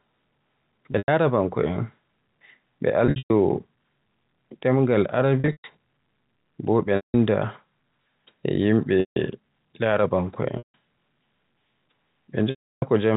ɓe larabankoen ɓe aljo ɗemgal Arabik bo ɓe nanda e yimɓe larabanko en. Ɓe ko jaam